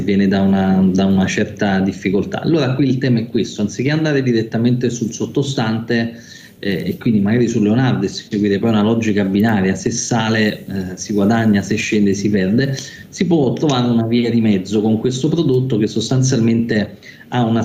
viene da una, da una, certa difficoltà. Allora qui il tema è questo, anziché andare direttamente sul sottostante, eh, e quindi magari su Leonardo si seguite poi una logica binaria, se sale eh, si guadagna, se scende si perde, si può trovare una via di mezzo con questo prodotto che sostanzialmente ha una